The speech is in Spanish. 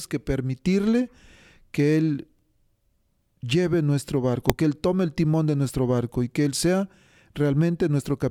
que permitirle que Él lleve nuestro barco, que Él tome el timón de nuestro barco y que Él sea realmente nuestro